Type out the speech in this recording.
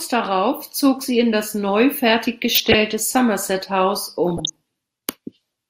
darauf zog sie in das neu fertiggestellte Somerset House um.